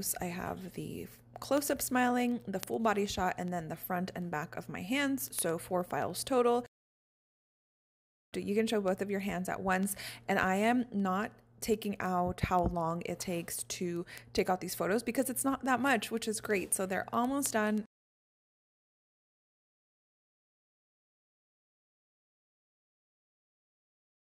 I have the close-up smiling, the full body shot, and then the front and back of my hands, so four files total you can show both of your hands at once and i am not taking out how long it takes to take out these photos because it's not that much, which is great. So they're almost done.